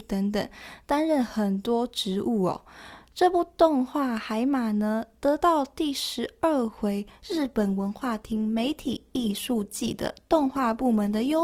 等等担任很多职务哦。这部动画《海马》呢，得到第十二回日本文化厅媒体艺术季的动画部门的优